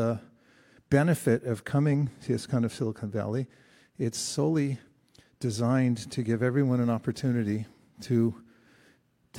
the benefit of coming to ISKCON of Silicon Valley. It's solely designed to give everyone an opportunity to